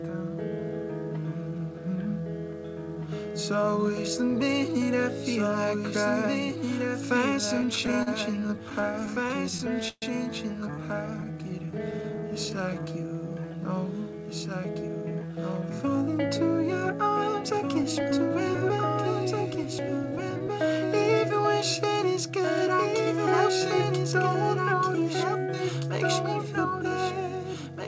I'm mm -hmm. It's always the minute I feel like crying I find some change in the pocket of your coat It's like you know I fall into your arms, I kiss my memory me feel better.